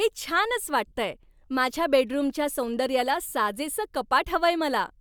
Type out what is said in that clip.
हे छानच वाटतंय! माझ्या बेडरूमच्या सौंदर्याला साजेसं कपाट हवंय मला.